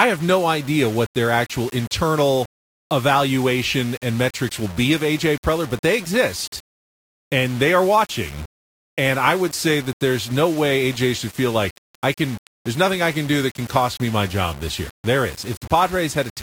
have no idea what their actual internal evaluation and metrics will be of AJ Preller, but they exist and they are watching. And I would say that there's no way AJ should feel like I can, there's nothing I can do that can cost me my job this year. There is. If the Padres had a